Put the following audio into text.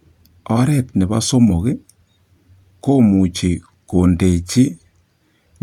oret nebo somok komuchei kondechi